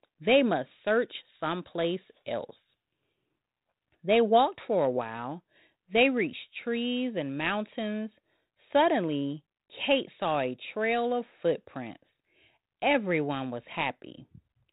They must search someplace else. They walked for a while. They reached trees and mountains. Suddenly, Kate saw a trail of footprints. Everyone was happy.